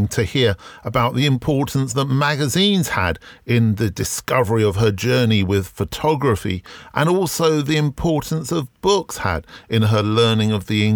to hear about the importance that magazines had in the discovery of her journey with photography, and also the importance of books had in her learning of the